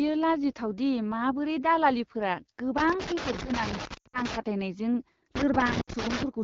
लाजिथाव दि माबोरै दालालिफोरा गोबां खैफोदगोनां रां खाथायनायजों लोरबां सुबुंफोरखौ